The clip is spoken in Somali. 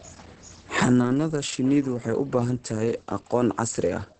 Xannaanada shinnidu waxay u baahan tahay aqoon casri ah.